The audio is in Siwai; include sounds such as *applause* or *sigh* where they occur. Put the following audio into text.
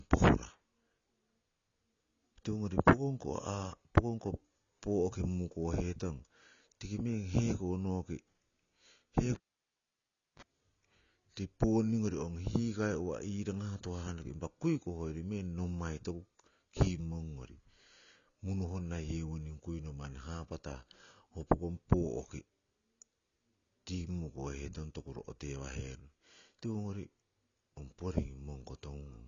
pohurah. Tiwogori pokong ko *hesitation* pokong ko pooki mukoheton tiki meng heko noki, heko ong tii ponni ngori ong hikai uwa irangah tuhah noki, impa kui ko hoyori meng nommai toku kimmong ngori, munu honna yewoning kui manni hapatah, ho pokong pooki tii mukohetong toku ro'tewaterong. Tiwongori ong poringii mongko tongung kong